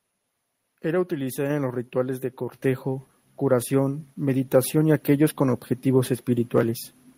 Era utilizada en los rituales de cortejo, curación, meditación y aquellos con objetivos espirituales.